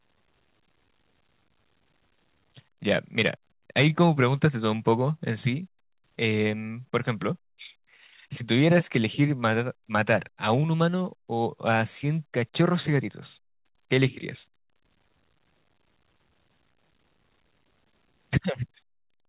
Ya, mira, hay como preguntas de todo un poco en sí. Em, por ejemplo, si tuvieras que elegir mata- matar a un humano o a 100 cachorros y gatitos, ¿qué elegirías?